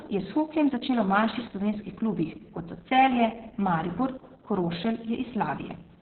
je s hokejem začela v manjših slovenskih klubih, kot so Celje, Maribor, Krošelj je iz Slavije.